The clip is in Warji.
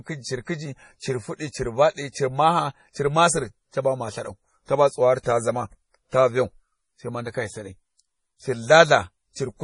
cir khiji, fudi, cir valthi, cir maha, cir masir ca ba ma lthadau, taba tsuwari ta zama ta vau sai ma ndaka ghi lthaɗai cir